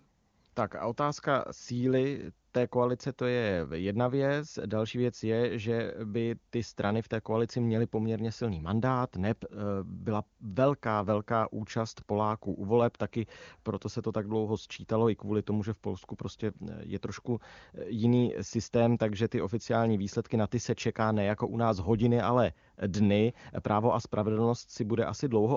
Tak a otázka síly té koalice to je jedna věc. Další věc je, že by ty strany v té koalici měly poměrně silný mandát. Neb eh, byla velká, velká účast Poláků u voleb, taky proto se to tak dlouho sčítalo i kvůli tomu, že v Polsku prostě eh, je trošku eh, jiný systém, takže ty oficiální výsledky na ty se čeká ne jako u nás hodiny, ale dny. Právo a spravedlnost si bude asi dlouho